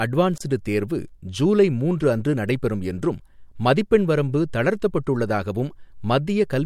advanced தேர்வு ஜூலை மூன்று அன்று நடைபெறும் என்றும், மதிப்பெண் வரம்பு தளர்த்தப்பட்டுள்ளதாகவும் மத்திய